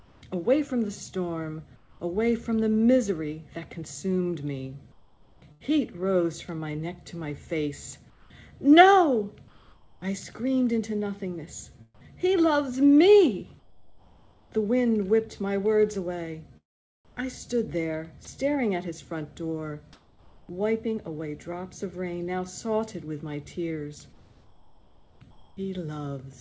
away from the storm, away from the misery that consumed me. Heat rose from my neck to my face. No! I screamed into nothingness. He loves me. The wind whipped my words away. I stood there, staring at his front door, wiping away drops of rain now salted with my tears. He loves